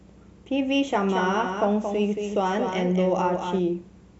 P V Sharma Fong Swee Suan and Loh Ah Chee